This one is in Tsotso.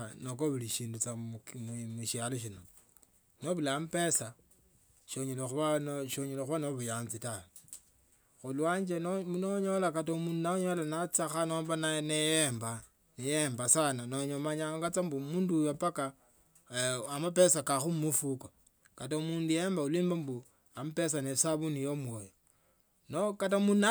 niko bulishindu mushialo shino nobula amapesa senyala khubaa na abuyanzi taa khulwanye honyola kata mundu nonyola nachekha neyemba sana umanyanga mundu uyo mpaka mapesa kakho mmufuko kata mundu yemba uliombwo kho amapesa nesabuni ya mwoyo no kata mundu